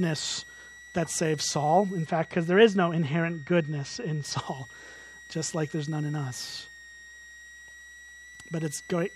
goodness that saves Saul, in fact, because there is no inherent goodness in Saul, just like there's none in us. But it's the